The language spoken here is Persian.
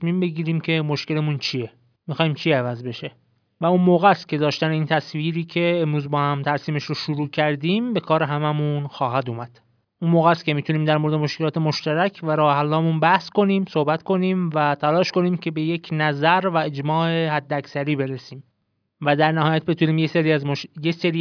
بگیریم که مشکلمون چیه میخوایم چی عوض بشه و اون موقع است که داشتن این تصویری که امروز با هم ترسیمش رو شروع کردیم به کار هممون خواهد اومد اون موقع است که میتونیم در مورد مشکلات مشترک و راه حلامون بحث کنیم صحبت کنیم و تلاش کنیم که به یک نظر و اجماع حداکثری برسیم و در نهایت بتونیم یه سری از, مش... یه سری